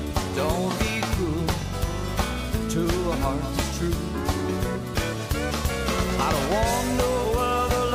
Don't be cruel to a heart that's true. I don't want